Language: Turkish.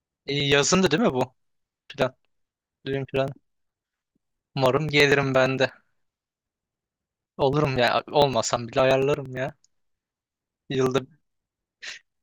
E, yazın da değil mi bu plan? Düğün planı. Umarım gelirim ben de. Olurum ya. Olmasam bile ayarlarım ya. Yılda